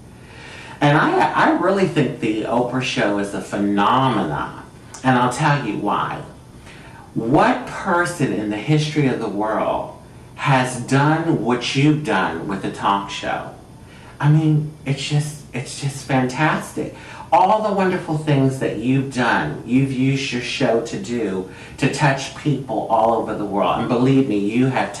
And I, I really think the Oprah show is a phenomenon. And I'll tell you why. What person in the history of the world has done what you've done with the talk show. I mean, it's just it's just fantastic. All the wonderful things that you've done, you've used your show to do to touch people all over the world. And believe me, you have